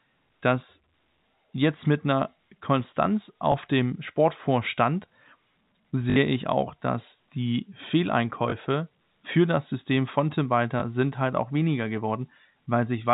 dass jetzt mit einer Konstanz auf dem Sportvorstand sehe ich auch, dass die Fehleinkäufe für das System von Tim Walter sind halt auch weniger geworden, weil sich